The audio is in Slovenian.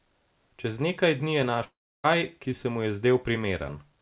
Čez nekaj dni je našel kraj, ki se mu je zdel primeren.